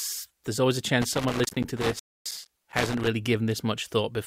there's always a chance someone listening to this hasn't really given this much thought